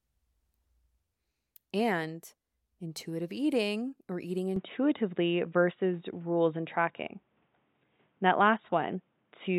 And intuitive eating or eating intuitively versus rules and tracking. And that last one, to